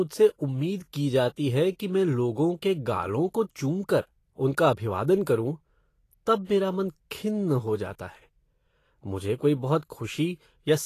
मुझसे उम्मीद की जाती है कि मैं लोगों के गालों को चूमकर उनका अभिवादन करूँ तब मेरा मन खिन्न हो जाता है। मुझे कोई बहुत खुशी या